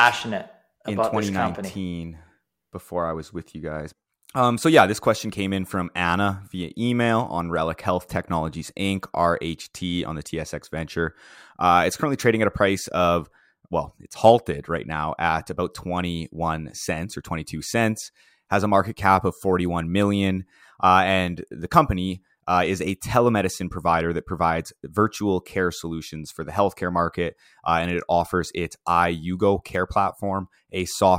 passionate about in 2019. Before I was with you guys. Um, so yeah, this question came in from Anna via email on Reliq Health Technologies Inc. RHT on the TSX Venture. Uh, it's currently trading at a price of well, it's halted right now at about 21 cents or 22 cents has a market cap of 41 million, uh, and the company uh, is a telemedicine provider that provides virtual care solutions for the healthcare market, uh, and it offers its iUGO Care platform, a software